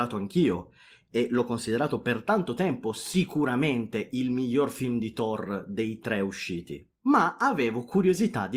anch'io e l'ho considerato per tanto tempo sicuramente il miglior film di Thor dei tre usciti. Ma avevo curiosità di